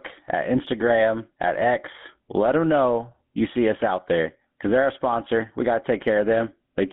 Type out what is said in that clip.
at Instagram, at X. Let them know you see us out there because they're our sponsor. We got to take care of them. They